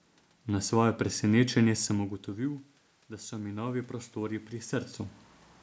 Na svoje presenečenje sem ugotovil, da so mi novi prostori pri srcu.